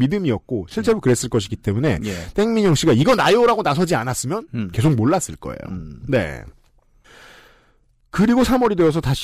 믿음이었고 실제로 음. 그랬을 것이기 때문에 예. 땡민영 씨가 이거 나요라고 나서지 않았으면 음. 계속 몰랐을 거예요. 음. 네. 그리고 3월이 되어서 다시